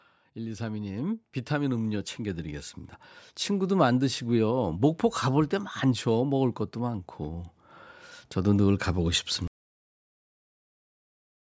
1232님, 비타민 음료 챙겨드리겠습니다. 친구도 만드시고요. 목포 가볼 때 많죠. 먹을 것도 많고. 저도 늘 가보고 싶습니다.